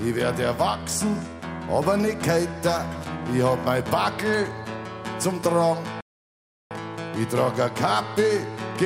Ich werd erwachsen, aber nicht kälter. Ich hab mein Backel zum Tragen. Ich trage eine Kappe